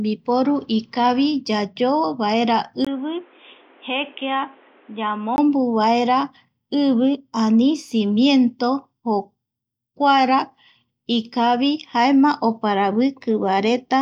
Tembiporu ikavi yayo vaera ivi, jekea, yamombu vaera ivi ani cimiento joku ara ikavi jaema oparaviki vaereta